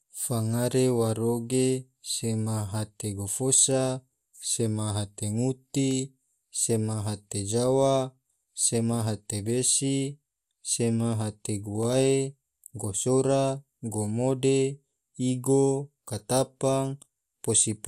Fangare waro ge sema hate gofosa, sema hate nguti, sema hate jawa, sema hate besi, sema hate guwae, gosora, gomode, igo, katapang,